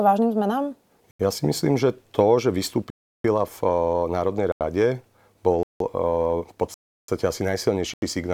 vážnym zmenám? Ja si myslím, že to, že vystúpila v e, Národnej rade, bol e, v podstate asi najsilnejší signál,